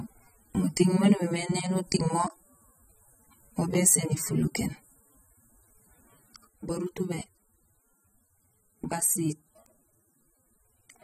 muting maan umimé éni uting mo, mo béséni fulukéén: barut ubé, bassit,